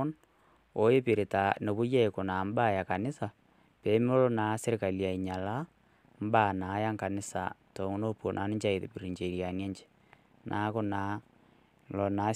oipirta enikunari mbaa ee kanisa pee melo naa sirkali ainyialaa mbaa naa kanisa tenepuo ninje aitobir njeriani enye neeku naa eloo naa